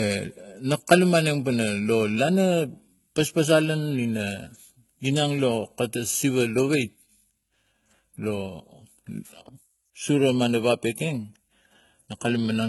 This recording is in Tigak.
e lak kulum aleng pana lo lana paspasalan ina inang lo kata siva lo wait lo sura lo mana piking a kalum minang